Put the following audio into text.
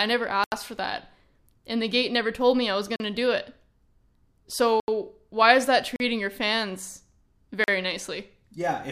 never asked for that. And the gate never told me I was going to do it. So why is that treating your fans very nicely? Yeah, if